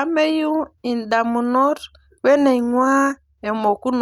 olameyu, idamunot, we neing'uaa emokunoto.